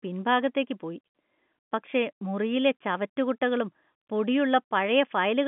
പിൻഭാഗത്തേക്ക് പോയി, പക്ഷേ മുറിയിലെ ചവറ്റുകുട്ടകളും ,പൊടിയുള്ള പഴയ